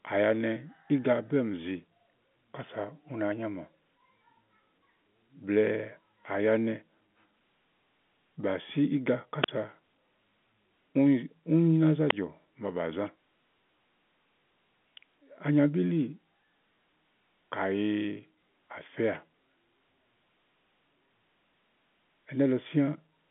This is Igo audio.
àyanɛ íga bé mì zi ása ú nàá nyamà. Blɛ̀ɛ àyanɛ bà sí íga kása únúni náza jɔ màa bà zã. ànyàbílì kàyi à fɛà, ɛnɛ́lɔ síã,